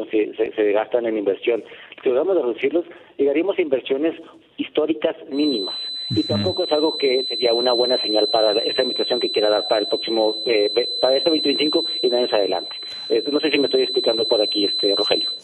se, gastan en inversión, si llegáramos a reducirlos, llegaríamos a inversiones históricas mínimas y tampoco es algo que sería una buena señal para esta administración que quiera dar para el próximo, eh, para este 2025 y años adelante. Eh, no sé si me estoy explicando por aquí, este Rogelio.